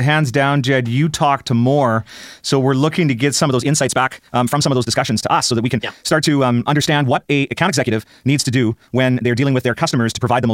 hands down, Jed, you talk to more. So we're looking to get some of those insights back. Um, from some of those discussions to us so that we can yeah. start to um, understand what a account executive needs to do when they're dealing with their customers to provide the most